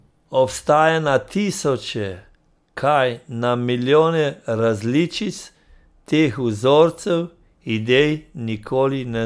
Obstaja na tisoče, kaj, na milijone različic teh vzorcev, idej nikoli ne